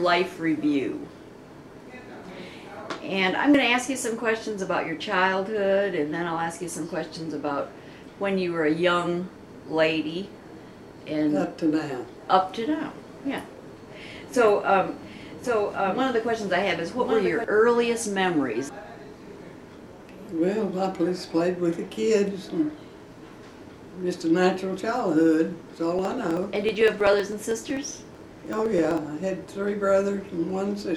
life review. And I'm going to ask you some questions about your childhood, and then I'll ask you some questions about when you were a young lady. and Up to now. Up to now, yeah. So, um, one of the questions I have is what were your earliest memories? Well, I just played with the kids. just a natural childhood. That's all I know. And did you have brothers and sisters? Oh yeah, I had three brothers and one